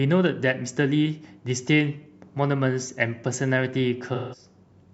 noted that Mister Lee disdained monuments and personality cults